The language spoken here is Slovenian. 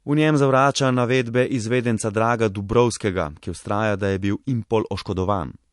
V njem zavrača navedbe izvedenca Draga Dubrovskega, ki vztraja, da je bil Impol oškodovan.